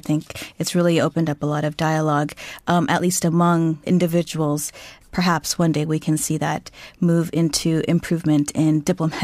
think it's really opened up a lot of dialogue, um, at least among individuals perhaps one day we can see that move into improvement in diplomatic